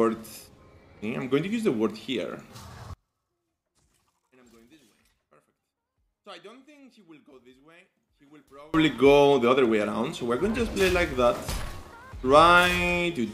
I'm going to use the word here and I'm going this way. Perfect. So I don't think he will go this way. He will probably go the other way around. So we're going to just play like that. Try to